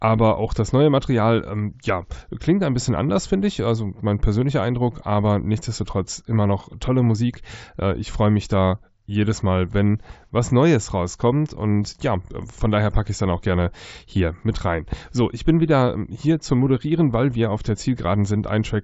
Aber auch das neue Material, ähm, ja, klingt ein bisschen anders, finde ich. Also mein persönlicher Eindruck, aber nichtsdestotrotz immer noch tolle Musik. Äh, ich freue mich da jedes Mal, wenn was Neues rauskommt. Und ja, von daher packe ich es dann auch gerne hier mit rein. So, ich bin wieder ähm, hier zum Moderieren, weil wir auf der Zielgeraden sind. Ein Track